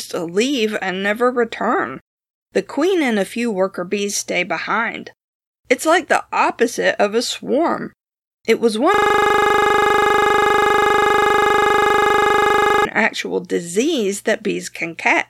leave and never return. The queen and a few worker bees stay behind. It's like the opposite of a swarm. It was once an actual disease that bees can catch.